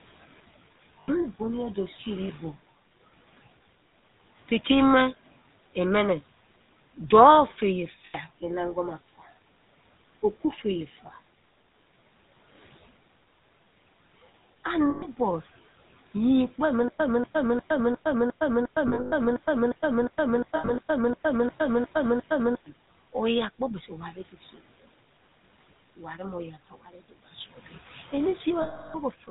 emene bony you do seri bo peike me emene dou feye fe ene ongu ma tuwa, oku feye fe, ane kpo iye kpo emo doseride oyah kpo mese ware do seri de, ware me bo oyah suwo de ene zi were owobo fere